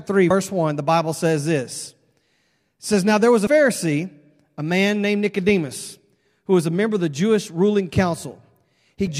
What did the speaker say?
3, verse 1, the Bible says this it says, Now there was a Pharisee, a man named Nicodemus, who was a member of the Jewish ruling council. He